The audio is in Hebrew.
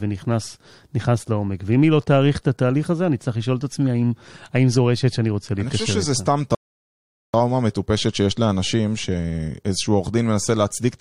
ונכנס נכנס לעומק. ואם היא לא תאריך את התהליך הזה, אני צריך לשאול את עצמי האם, האם זו רשת שאני רוצה להתקשר איתה. אני חושב שזה סתם טראומה מטופשת שיש לאנשים, שאיזשהו עורך דין מנסה להצדיק את